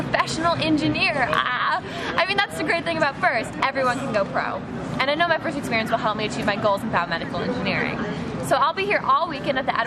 professional engineer. Ah, I mean, that's the great thing about FIRST. Everyone can go pro. And I know my first experience will help me achieve my goals in biomedical engineering. So I'll be here all weekend at the